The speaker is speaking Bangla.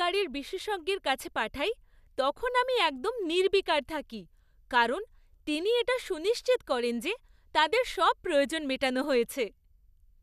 বিশেষজ্ঞের কাছে পাঠাই তখন আমি একদম নির্বিকার থাকি কারণ তিনি এটা সুনিশ্চিত করেন যে তাদের সব প্রয়োজন মেটানো হয়েছে।